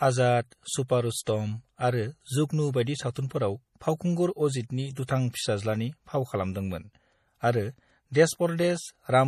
'आजाद', 'छुपा रुस्तम' आरो 'जुगनू' बायदि सावथुनफोराव फावखुंगुर अजीतनि दुथां फिसाज्लानि फाव खालामदोंमोन आरो 'देस परदेस', 'राम